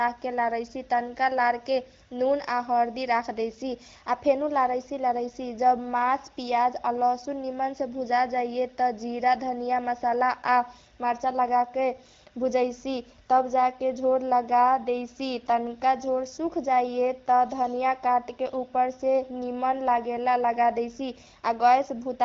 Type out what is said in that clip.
राखके लारैसी तनका लारके नुन आ हरदी राखदैसी आ फेनु लारैसी लारैसी जब मास पियाज आ लहसुन निमनसे भुजा जैस त जिरा धनियाँ के मसाला आ पिसल मर्चा लगाके भुजैसी तब जाके झोर लगादैसी तनका झोर सुख जैस त धनियाँ काटके उपर से निमन लागेला लगादैसी आ गैस